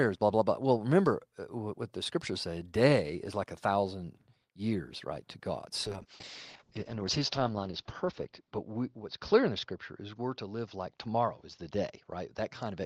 blah, blah, blah. Well, remember uh, what the scriptures say a day is like a thousand years, right, to God. So, in other words, his timeline is perfect, but we, what's clear in the scripture is we're to live like tomorrow is the day, right? That kind of